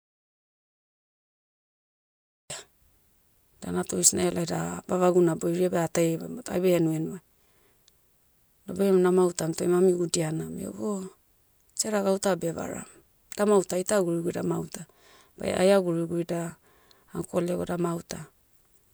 Ia, da natoreis naelai da, vavagu naboiri iabe atai evamat aibe enuenuai. Dabai ema namautam toh emamigu dia namo, eg o, seda gauta bevaram. Da mauta aita guriguri da mauta. Baia- aia guriguri da, ankol ego da mauta.